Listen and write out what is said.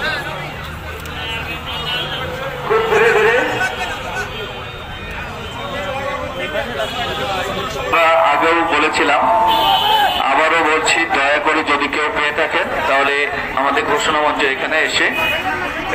আগেও বলেছিলাম আবারও বলছি দয়া করে যদি কেউ পেয়ে থাকেন তাহলে আমাদের ঘোষণা মঞ্চে এখানে এসে